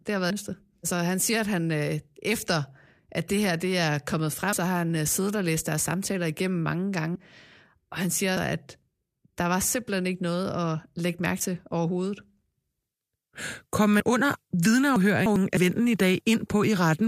det har været eneste. Så han siger, at han øh, efter at det her det er kommet frem, så har han øh, siddet og læst deres samtaler igennem mange gange. Og han siger altså, at der var simpelthen ikke noget at lægge mærke til overhovedet. Kom man under vidneafhøringen af vennen i dag ind på i retten,